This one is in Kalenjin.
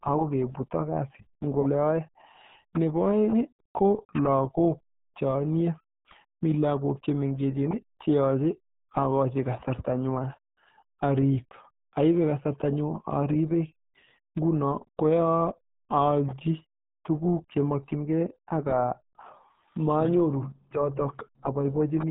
akoi keputo kasit eng ole ayoe nepo oeng ko lakok chonie mi lakok chemengech cheyochei akochi kasarta nywan arip aipe kasarta nyu aripe nguno koyo allchi tuguk chemakchinkee aka manyoru chotok aboibochini